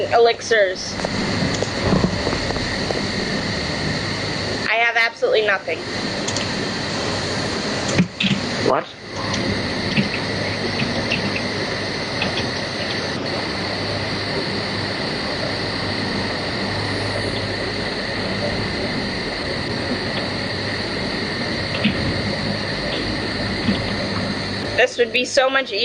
elixirs. I have absolutely nothing. What? This would be so much